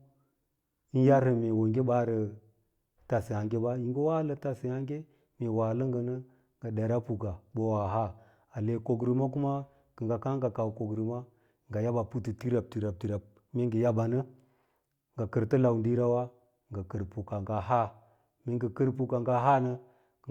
ɚn yarsɚ mee wo yi ngɚ watɚ tasyààgeɓa, yi ngɚ watɚ tasyààge, mee yi walɚ ngɚ nɚ ngɚ ɗeraa puka awoa haa ale kokrima kuma kɚ ngɚ kàà ngɚ kau kokrima ngɚ yabbaa putu tirab-tirab tirab, mee ngɚ yabba nɚ ngɚ kɚrtɚ lau diirawa ngɚ kɚr puka a haa mee ngɚ kɚr puka haa, ko ngaa haa nɚ kɚ